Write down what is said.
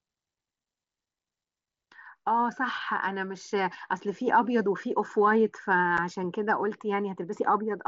اه صح انا مش اصل في ابيض وفي اوف وايت فعشان كده قلت يعني هتلبسي ابيض